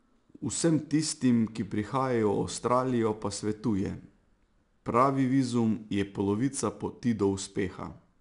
Vsem tistim, ki prihajajo v Avstralijo, pa svetuje: "Pravi vizum je polovica poti do uspeha.